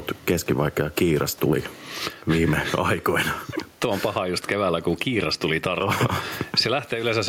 keskivaikea kiirastuli viime aikoina. Tuo on paha just keväällä, kun kiiras tuli Se lähtee yleensä